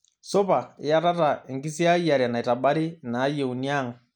supa iyatata enkisiayiare naitabari inaayieuni ang'